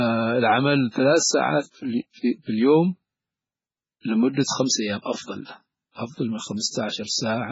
آه، العمل ثلاث ساعات في اليوم لمدة أيام أفضل. أفضل من خمستعشر ساعة